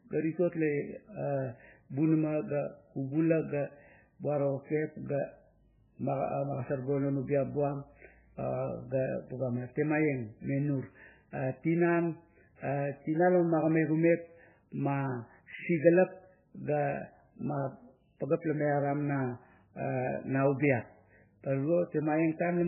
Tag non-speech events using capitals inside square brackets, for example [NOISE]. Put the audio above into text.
ga titot [HESITATION] la burama ga ubula ga buaro kekep ga magosor buong non ubiap buam ga tugama temaieng me nur. A tinan, a tinan la magamai kumep, ma sisigalap ga ma pageap la maiaram na ubiap. Pa tiro temaieng la